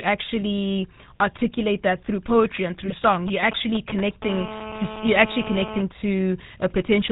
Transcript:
actually articulate that through poetry and through song, you're actually connecting to you're actually connecting to a potential